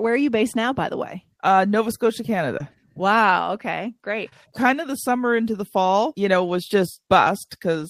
where are you based now by the way? Uh Nova Scotia, Canada. Wow, okay. Great. Kind of the summer into the fall, you know, was just bust cuz